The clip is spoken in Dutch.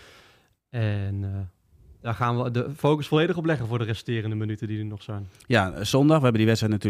En eh, daar gaan we de focus volledig op leggen voor de resterende minuten die er nog zijn. Ja, zondag. We hebben die wedstrijd natuurlijk